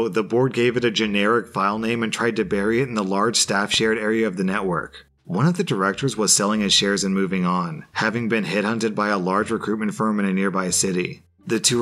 the board gave it a generic file name and tried to bury it in the large staff shared area of the network. One of the directors was selling his shares and moving on, having been headhunted by a large recruitment firm in a nearby city. The two